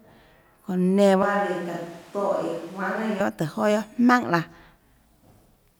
juøàçounã nenã pahâ lùã çaã tóhã iã juanhà jnanàtùhå joà guiohà jmaùnhà laã